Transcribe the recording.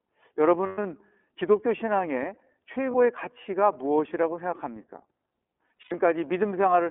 여러분은 기독교 신앙의 최고의 가치가 무엇이라고 생각합니까? 지금까지 믿음 생활을